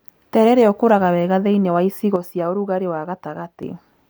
Terere ũkũraga wega thĩiniĩ wa icigo cia ũrugarĩ wa gatagati.